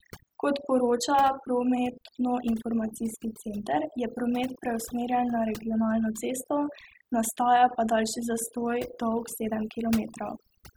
Kot poroča prometnoinformacijski center, je promet preusmerjen na regionalno cesto, nastaja pa daljši zastoj, dolg sedem kilometrov.